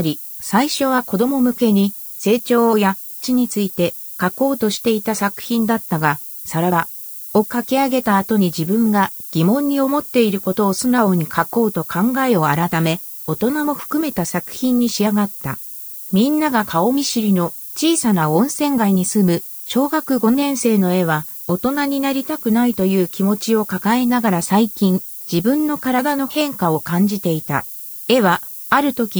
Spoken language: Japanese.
り、最初は子供向けに成長や地について書こうとしていた作品だったが、さらばを書き上げた後に自分が疑問に思っていることを素直に書こうと考えを改め、大人も含めた作品に仕上がった。みんなが顔見知りの小さな温泉街に住む小学5年生の絵は大人になりたくないという気持ちを抱えながら最近自分の体の変化を感じていた。絵は、ある時、